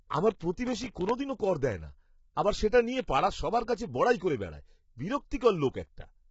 আমার প্রতিবেশী কোনওদিনও কর দেয় না, আবার সেটা নিয়ে পাড়ার সবার কাছে বড়াই করে বেড়ায়। বিরক্তিকর লোক একটা!